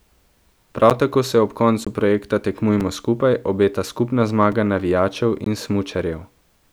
Prav tako se ob koncu projekta Tekmujmo skupaj obeta skupna zmaga navijačev in smučarjev.